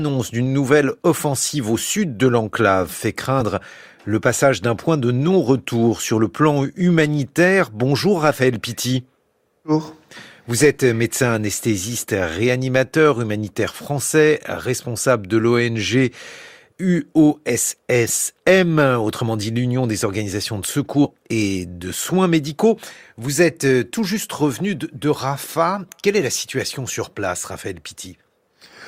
l'annonce d'une nouvelle offensive au sud de l'enclave fait craindre le passage d'un point de non-retour sur le plan humanitaire. Bonjour Raphaël Pitti. Bonjour. Vous êtes médecin anesthésiste, réanimateur humanitaire français, responsable de l'ONG UOSSM, autrement dit l'Union des organisations de secours et de soins médicaux. Vous êtes euh, tout juste revenu de, Rafa. Quelle est la situation sur place, Raphaël Pitti